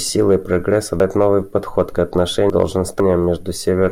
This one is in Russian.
силой прогресса должен стать новый подход к отношениям между Севером